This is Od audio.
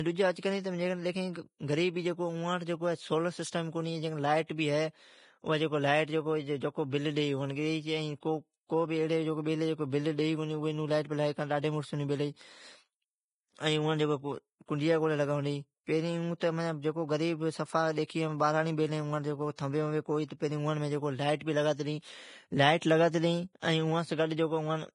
جاڈجی ھچ کری۔ غریب ھی اواٹھ سولر سسٹم ئی کونی ہے۔ لائیٹ بھی ہے۔ جکو لائیٹ بل ڈیئی اون ڈیئی چھی کو ایڑی بیلی ھی اکو لائیٹ ھلاوی پلی ڈاڈھی مرس ھی۔ اون کنڈیا کولی لگائون ڈیئی ڈاڈھی مڑس ھی۔ جکو بھراڑیم غریب بیلی ھی اوان تھمبی لگاتی ڈیئی، ائین لائیٹ بھی لگاتی ڈیئین۔